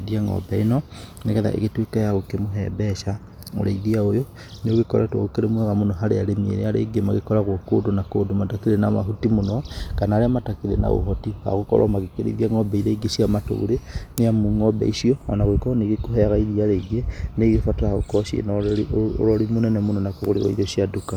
ng'ombe ĩno nĩ getha ĩgĩtuĩke ya gũkĩmũhe mbeca. ũrĩithia ũyũ nĩ ũgĩkoretwo ũkĩrĩ mwega mũno harĩ arĩmi arĩa rĩngĩ magĩkoragwo kũndũ na kũndũ matakĩrĩ na mahuti mũno, kana arĩa matakĩrĩ na ũhoti wa gũkorwo makĩrĩitha ng'ombe iria ingĩ cia matũrĩ. Nĩ amu ng'ombe icio ona gũgĩkorwo nĩ ikũhega iria rĩingĩ, nĩ igĩbataraga gũkorwo ciĩna ũrori mũnene mũno na kũgũrĩrwo irio cia nduka.